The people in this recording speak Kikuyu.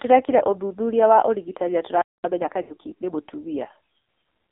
tũrekire ũthuthuria wa ũrigitani na turamenya Kariuki ni mũtumia